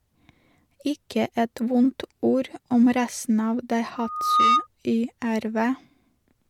Ikke et vondt ord om resten av Daihatsu YRV.